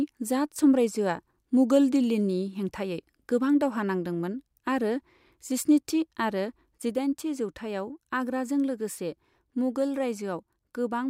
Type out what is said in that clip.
जाट साम्रायजोआ मुगल दिल्लिनि हेंथायै गोबां दावहा नांदोंमोन आरो जिस्निथि आरो जिदाइनथि जौथाइआव आग्राजों लोगोसे मुगल रायजोआव गोबां